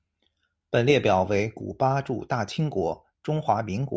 本列表为古巴驻大清国、中华民